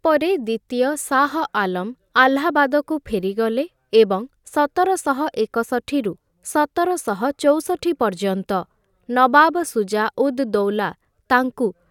ଏହାପରେ ଦ୍ୱିତୀୟ ଶାହ ଆଲମ ଆହ୍ଲାବାଦକୁ ଫେରିଗଲେ ଏବଂ ସତରଶହ ଏକଷଠିରୁ ସତରଶହ ଚଉଷଠି ପର୍ଯ୍ୟନ୍ତ ନବାବ ସୁଜା ଉଦ୍‌ ଦୌଲା ତାଙ୍କୁ